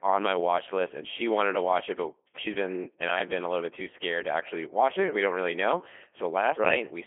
on my watch list and she wanted to watch it, but she's been and I've been a little bit too scared to actually watch it. We don't really know. So last right. night we